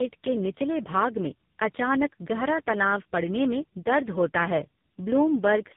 पेट के निचले भाग में अचानक गहरा तनाव पड़ने में दर्द होता है, ब्लूमबर्ग